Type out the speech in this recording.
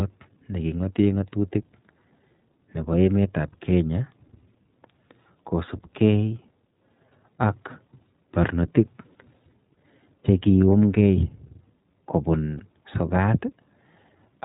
neki ngote ngatutik nebo emet ap Kenya kosupkei ak barnotik chekiyumkei kobun sokat